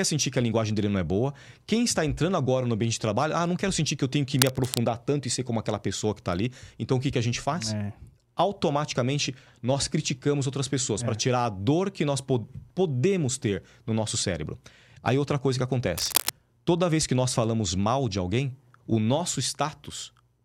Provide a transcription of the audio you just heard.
sentir que a linguagem dele não é boa. Quem está entrando agora no ambiente de trabalho, ah, não quero sentir que eu tenho que me aprofundar tanto e ser como aquela pessoa que está ali. Então o que, que a gente faz? É. Automaticamente nós criticamos outras pessoas é. para tirar a dor que nós podemos ter no nosso cérebro. Aí outra coisa que acontece: toda vez que nós falamos mal de alguém, o nosso status